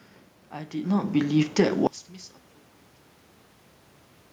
I did not believe that was misappropriating the money